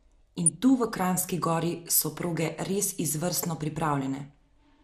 In tu v Kranjski Gori so proge res izvrstno pripravljene.